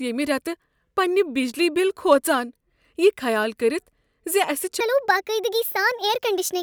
ییٚمہ ریتہٕ پنٛنہ بجلی بل کھوژان، یہ خیال کٔرتھ ز أسۍ چلوو باقٲعدگی سان اییر کنڈیشنگ۔